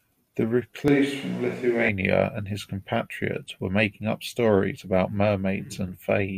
The recluse from Lithuania and his compatriot were making up stories about mermaids and fays.